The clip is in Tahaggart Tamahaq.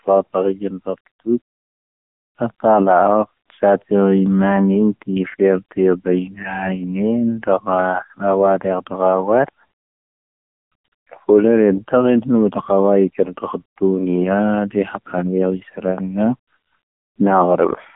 ʻⴳⴰⴷⴷūⵏīā ʻⴷⴻⵀāⵇāⵏ v'ⴻ ʻⵉⵙⴰⵔā'ⵉⵏā ʻⵏā'ⴰⵔⵉⴱ.